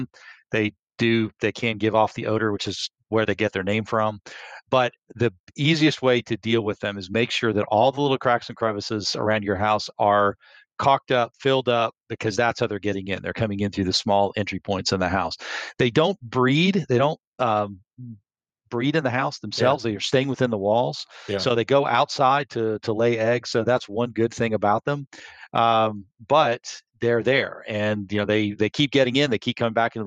they do they can give off the odor, which is where they get their name from. But the easiest way to deal with them is make sure that all the little cracks and crevices around your house are caulked up, filled up, because that's how they're getting in. They're coming in through the small entry points in the house. They don't breed. They don't. Um, breed in the house themselves. Yeah. They are staying within the walls, yeah. so they go outside to to lay eggs. So that's one good thing about them. Um, but they're there and you know they they keep getting in they keep coming back into the